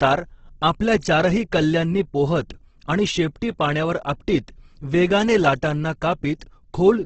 आपल्या चारही कल्ल्यांनी पोहत आणि शेपटी पाण्यावर आपटीत वेगाने लाटांना कापीत खोल